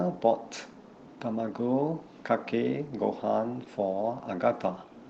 bought Tamago Kake Gohan For Agatha